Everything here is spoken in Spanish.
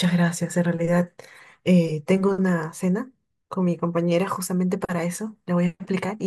gracias. En realidad, eh, tengo una cena con mi compañera justamente para eso. Le voy a explicar.